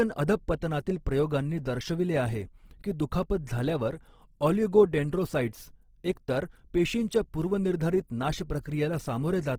अधप्पतनातील प्रयोगांनी दर्शविले आहे की दुखापत झाल्यावर, ऑलिगोडेंड्रोसाइट्स एकतर पेशींच्या पूर्वनिर्धारित नाश प्रक्रियेला सामोरे